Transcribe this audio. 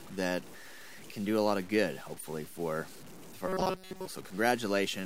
that can do a lot of good, hopefully, for for a lot of people. So, congratulations